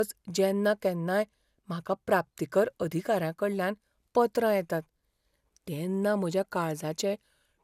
जेन्ना केन्नाय म्हाका प्राप्तीकर अधिकाऱ्यांकडल्यान पत्रां येतात तेन्ना म्हज्या काळजाचे